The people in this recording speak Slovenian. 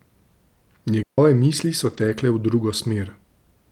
Njegove misli so tekle v drugo smer.